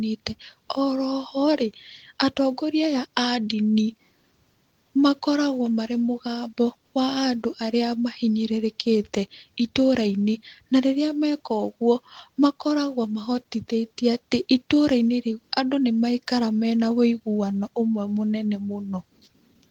Oroho atongoria aya a ndini makoragwo marĩ mũgambo wa andũ arĩa mahinyĩrĩrĩkĩte ĩtũra-inĩ, na rĩrĩa meka ũguo makoragwo mahotithĩtie atĩ ĩtũra-inĩ rĩu andũ nĩ maikara mena wũiguwano ũmwe mũnene mũno .